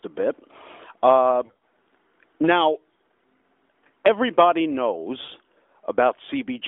a bit. Uh, now, everybody knows about